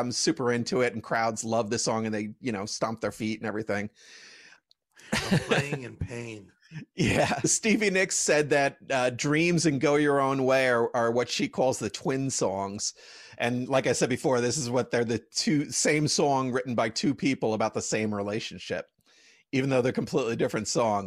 i'm super into it and crowds love the song and they you know stomp their feet and everything I'm playing in pain yeah. Stevie Nicks said that uh, "Dreams" and "Go Your Own Way" are, are what she calls the twin songs, and like I said before, this is what they're the two same song written by two people about the same relationship, even though they're completely different songs.